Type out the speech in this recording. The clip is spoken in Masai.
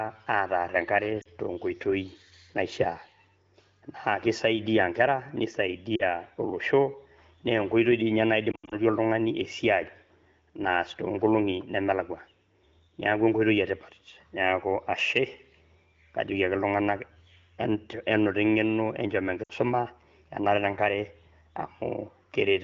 ataarr inkare te nkoitoi naishaa, naa keisadia inkerra neisaidiya olosho naa enkoitoi ninye naidim anotie oltungani esiaai naas tonkolong'i nemelakwa ,neaku enkoitoi etipat naaku ashe kajoki ltunganak enoto eng'eno, enchom enkisuma enarata enkare amu keret